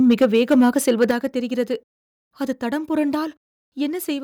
மிக வேகமாகச் செல்வதாகத் தெரிகிறது. அது தடம்புரண்டால் என்ன